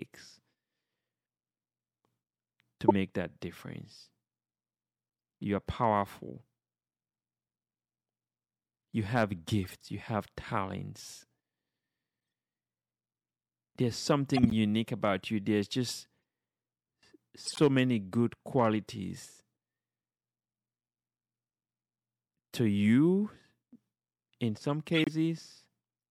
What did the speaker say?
takes to make that difference. You are powerful. You have gifts, you have talents. There's something unique about you. There's just so many good qualities to you in some cases,